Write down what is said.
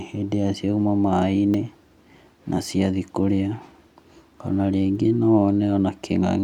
hĩndĩ ĩrĩa ciauma maĩ-inĩ na ciathi kũrĩa. Ona rĩngĩ nowone ona kĩng'angi